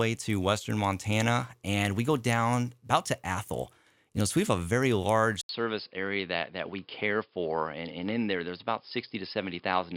way to western Montana, and we go down about to Athol you know, so we have a very large service area that that we care for, and, and in there, there's about sixty to seventy thousand